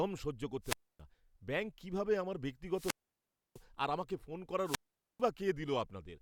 সহ্য করতে না। ব্যাঙ্ক কীভাবে আমার ব্যক্তিগত আর আমাকে ফোন করার বা কে দিল আপনাদের?